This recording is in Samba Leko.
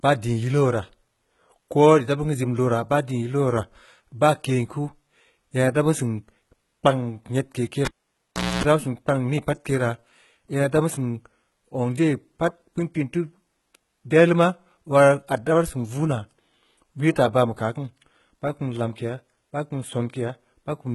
baa diin yilu woraa, koo nii da beu keun jibm loraa, baa diin yili wora, baa ken kuu, yaa daa beu seun kpank nyedke keraa, da beu seun kpank nii pat keraa. ya da beu seun zong de pat, beun piin teu deleu maa, oo raa ad da beu seun vungha, beui teu baan be keu aah keun, baa kum lamkeya, baa kum sonkeya, baa kum